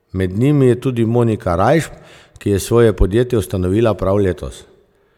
Med njimi je tudi Monika Rajšp, ki je svoje podjetje ustanovila prav letos.